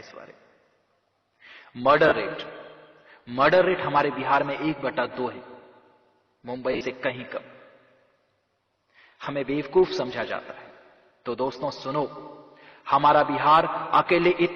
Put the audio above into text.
इस बारे murder rate murder rate हमारे बिहार में एक बटा दो है मुंबई से कहीं कम हमें बेवकूफ समझा जाता है तो दोस्तों सुनो हमारा बिहार अकेले